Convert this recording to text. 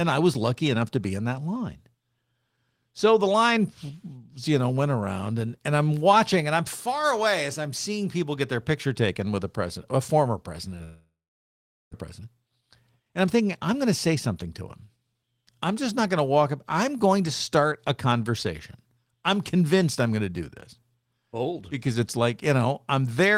And I was lucky enough to be in that line. So the line, you know, went around, and, and I'm watching, and I'm far away as I'm seeing people get their picture taken with a president, a former president president. And I'm thinking, I'm going to say something to him. I'm just not going to walk up. I'm going to start a conversation. I'm convinced I'm going to do this. Bold. Because it's like, you know, I'm there.